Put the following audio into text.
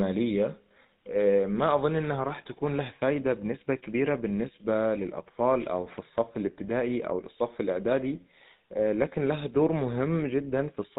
والمالية ما أظن إنها راح تكون لها فايدة بنسبة كبيرة بالنسبة للأطفال او في الصف الإبتدائي او للصف الإعدادي. لكن له دور مهم جداً في الصف